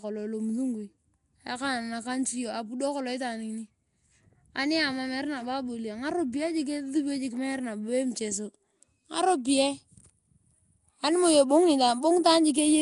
lomusungui ayaka nacontri apudo kolong itaan ngirii. Arii ama meere nabo abolia ngaropiya jik esubuio mere babo emshezo ngaropiyae animoi ebonguni itaan tobong jiik